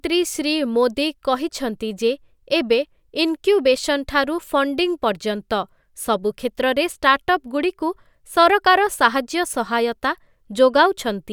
ଶ୍ରୀ ମୋଦୀ କହିଛନ୍ତି ଯେ ଏବେ ଇନକ୍ୟୁବେସନ୍ ଠାରୁ ଫଣ୍ଡିଙ୍ଗ୍ ପର୍ଯ୍ୟନ୍ତ ସବୁ କ୍ଷେତ୍ରରେ ଷ୍ଟାର୍ଟଅପ୍‌ଗୁଡ଼ିକୁ ସରକାର ସାହାଯ୍ୟ ସହାୟତା ଯୋଗାଉଛନ୍ତି